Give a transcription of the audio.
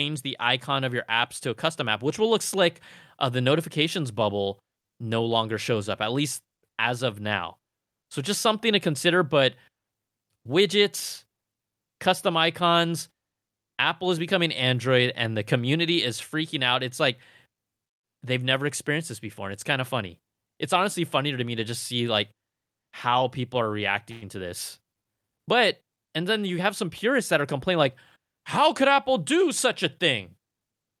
change the icon of your apps to a custom app, which will look slick, uh, the notifications bubble no longer shows up, at least as of now. So just something to consider, but widgets, custom icons, Apple is becoming Android and the community is freaking out. It's like they've never experienced this before and it's kind of funny. It's honestly funnier to me to just see like how people are reacting to this. But and then you have some purists that are complaining like how could Apple do such a thing?